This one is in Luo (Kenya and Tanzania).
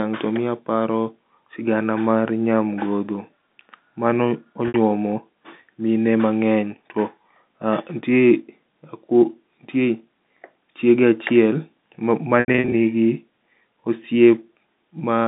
to miyo aparo sigana mar Nyamgondho mane onyuomo mine mangeny to nitie chiege achiel mane nigi osiep